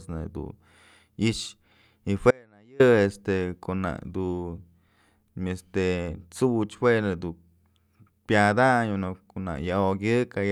nak dun i'ixë y jue este ko'o nak du este t'such jue na'a du pyadañ ko'o nak yaokyë kaya,